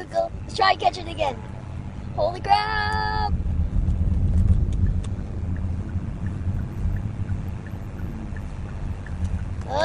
go. Let's try and catch it again. Holy crap!